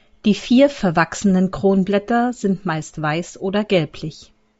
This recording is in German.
Die vier verwachsenen Kronblätter sind meist weiß oder gelblich.